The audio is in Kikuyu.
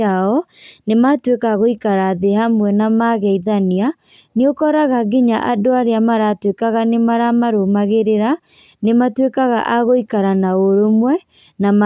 ao nĩmatũĩka agũikara thĩ hamwe na mageithania nĩ ũkoraga nginya andũ arĩa nĩ maratwĩkaga nĩ maramarũgamagĩrĩra nĩ matwĩkaga a gũikara na ũrũmwe na